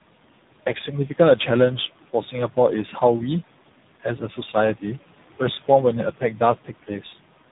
as significant a challenge for Singapore is how we as a society respond when an attack does take place